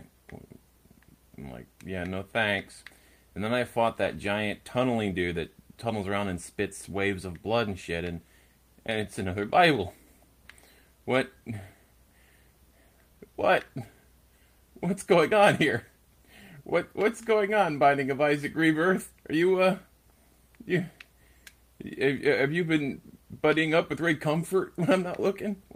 I'm like, yeah, no thanks. And then I fought that giant tunneling dude that tunnels around and spits waves of blood and shit. And, and it's another Bible. What? What? What's going on here? What what's going on, Binding of Isaac Rebirth? Are you uh, you have you been buddying up with Ray Comfort when I'm not looking?